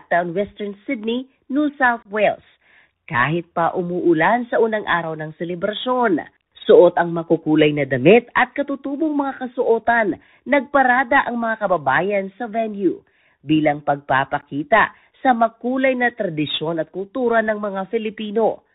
Blacktown, Western Sydney, New South Wales. Kahit pa umuulan sa unang araw ng selebrasyon, suot ang makukulay na damit at katutubong mga kasuotan, nagparada ang mga kababayan sa venue bilang pagpapakita sa makulay na tradisyon at kultura ng mga Filipino